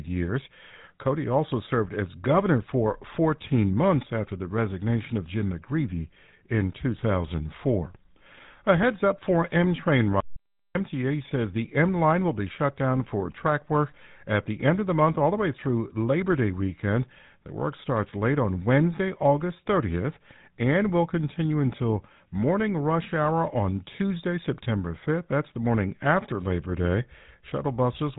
years. Codey also served as governor for 14 months after the resignation of Jim McGreevey in 2004. A heads up for M train riders. MTA says the M line will be shut down for track work at the end of the month all the way through Labor Day weekend. The work starts late on Wednesday, August 30th, and will continue until morning rush hour on Tuesday, September 5th. That's the morning after Labor Day. Shuttle buses